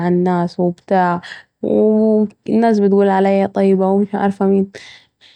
الناس و بتاع و الناس بتقول عليا طيبه و مش عارف مين ،